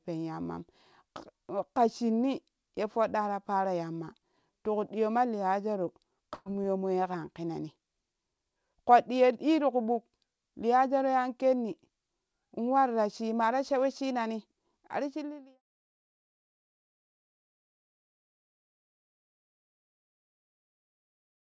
pen yamman ka shinni ye fodɗa ra paro yamma ti kuh ɗiyo ma liazaru kan muyom moye kan kineni kodɗi ya ɗi ti ku ɓuk liajaru an kenni ln waru ra shii mara shaweshi nani ari shilti hazarum ari tewi yamo liaz ru onjru ti shoni weni ti gena ra shii shii kan